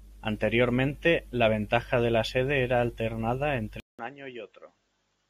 Anteriormente, la "ventaja de la sede" era alternada entre un año y otro.